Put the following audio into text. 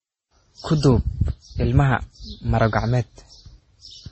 ku duub ilmaha maro-gacmeed.